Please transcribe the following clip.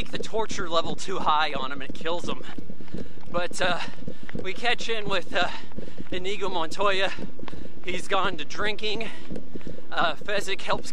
the torture level too high on him and it kills him. But uh, we catch in with uh, Inigo Montoya. He's gone to drinking. Uh, Fezzik helps